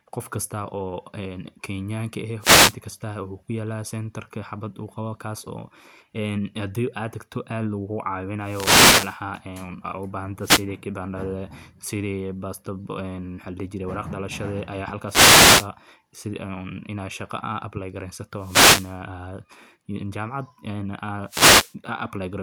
qof kasta o Kenyan ah County kasta wu kuyala wuxuna kuyala [center] kas o hadi aad tagto lagugu cawinayo wax yalaha u bahan tahay sida kipandha, waraq dhalashada, sida inad shaqo [apply] garesato mise jamacad aad [apply]